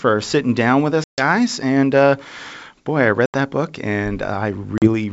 for sitting down with us, guys. And uh, boy, I read that book and I really,